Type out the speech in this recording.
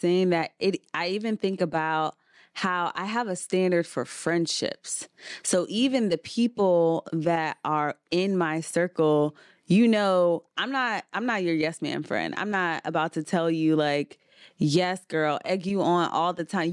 saying that it i even think about how I have a standard for friendships. So even the people that are in my circle, you know, I'm not I'm not your yes man friend. I'm not about to tell you like yes girl egg you on all the time